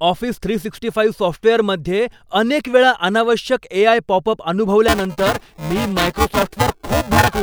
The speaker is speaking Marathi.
ऑफिस थ्री सिक्सटी फाईव्ह सॉफ्टवेअरमध्ये अनेक वेळा अनावश्यक एआय पॉपअप अनुभवल्यानंतर मी मायक्रोसॉफ्टवर खूप भडकलो.